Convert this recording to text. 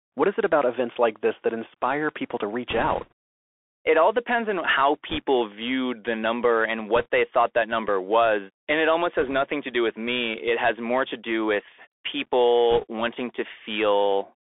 What is it about events like this that inspire people to reach out? It all depends on how people viewed the number and what they thought that number was. And it almost has nothing to do with me. It has more to do with people wanting to feel